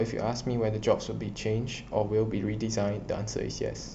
if you ask me whether jobs will be changed or will be redesigned the answer is yes